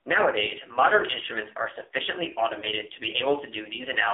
Nowadays, modern instruments are sufficiently automated to be able to do these